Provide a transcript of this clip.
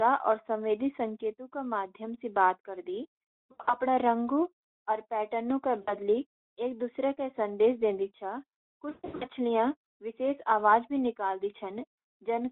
और संवेदी संकेतों क माध्यम से बात कर दी। वा अपना रंगों और पैटर्नों के बदली एक-दूसरे के संदेश देदी छ। कुछ मछलियाँ विशेष आवाज भी निकालदी छन, जन